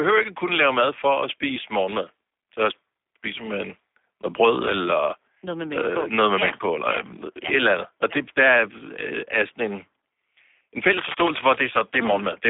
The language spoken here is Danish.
behøver ikke kun lave mad for at spise morgenmad. Så spiser man noget brød eller noget med mælk på, øh, noget med ja. mælk på eller ja. et eller andet. Og ja. det, der er, øh, er sådan en en fælles forståelse for, at det er så det er morgenmad. Det er